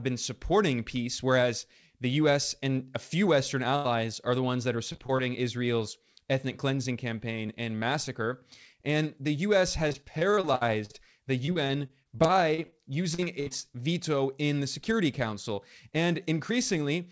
been supporting peace, whereas the US and a few Western allies are the ones that are supporting Israel's ethnic cleansing campaign and massacre. And the US has paralyzed the UN by using its veto in the Security Council. And increasingly,